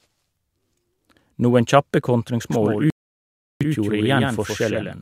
Noen kjappe kontringsmål utgjorde igjen forskjellen,